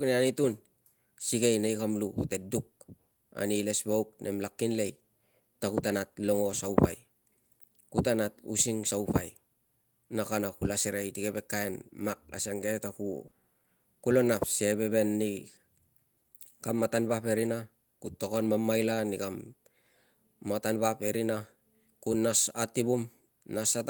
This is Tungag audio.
ni anitun sikei nei kam lu kute duk ani ilesvauk nemla kinlei ta kute nat longo saupai, kute nat using saupai na kana kula serei ti keve kain mak asange ta ku- ku lo nap si aiveven ani kam matan vap e rina, ku tokon mamaila ani kam matan vap e rina, ku nas a tivum, nas a